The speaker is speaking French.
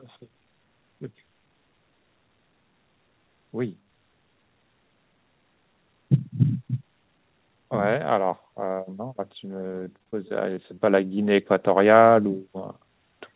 Afrique. Oui. Ouais, alors, euh, non, là, tu me poses. allez, C'est pas la Guinée équatoriale ou un tout